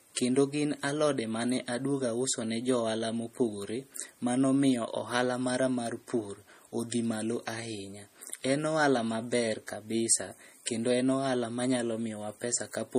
kendo gin alode mane aduoga uso ne joala mopogore. Manomiyo ohala mara mar pur odhi malo ahinya, en ohala maber kabisa kendo en ohala ma nyalo miyowa pesa ka